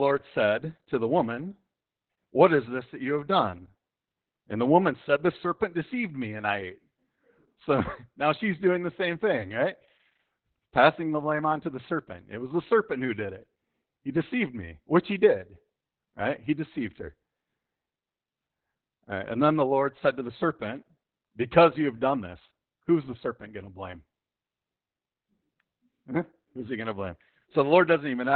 Lord said to the woman, What is this that you have done? And the woman said, The serpent deceived me and I ate. So now she's doing the same thing, right? Passing the blame on to the serpent. It was the serpent who did it. He deceived me, which he did, right? He deceived her. and then the Lord said to the serpent, Because you have done this, who's the serpent going to blame? who's he going to blame? So the Lord doesn't even